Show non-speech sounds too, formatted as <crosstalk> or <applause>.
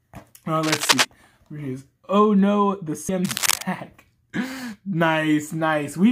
Uh, let's see. Here's Oh no, the CM's <laughs> back. nice, nice. We've